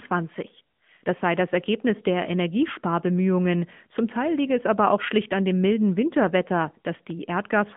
Das sei das Ergebnis der Energiesparbemühungen. Zum Teil liege es aber auch schlicht an dem milden Winterwetter, dass die Erdgasverbräuche